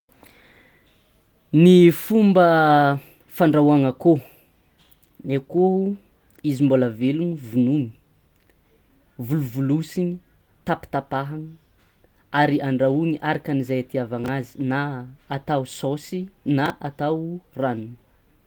Ny fomba fandrahoana akoho, akoho izy mbola velony vonoiny volovolosiny tapitapahana ary andrahony araka ze itiavana azy na atao saosy na atao ranony.